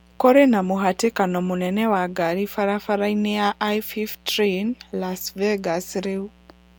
kũrĩ na mũhatĩkano mũnene wa ngari barabara-inĩ ya i fiftreen Las Vegas rĩu